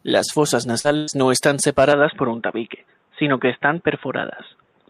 Las fosas nasales no están separadas por un tabique, sino que están perforadas.